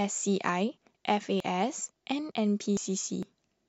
S C I F A S and N P C C